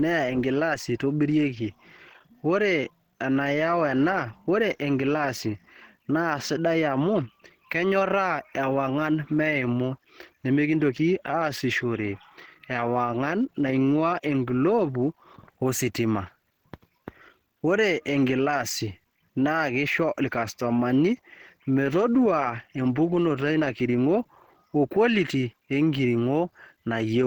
naa e glass itobirieki. ore enayau ena. ore egilasi. naa sidai amu kenyoraa ewangan meimuni. mikintoki aasishore ewangan. naingua enkilobu ositima. ore enkilasi naa kisho ilkastomani metodua empukunoto eina kiringo quality eina kiringo. mayieu